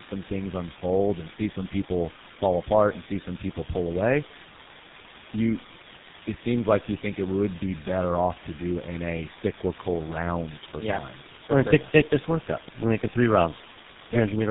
some things unfold and see some people fall apart and see some people pull away you it seems like you think it would be better off to do in a cyclical rounds for yes, time for sure. pick, take this workout we make it three rounds 300 yeah. meter